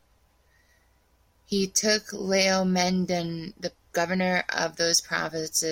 He took Laomedon, the governor of those provinces,